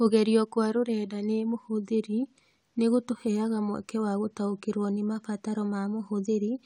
Kũgerio kwa rũrenda nĩ mũhũthĩri nĩ gũtũheaga mweke wa gũtaũkĩrũo nĩ mabataro ma mũhũthĩri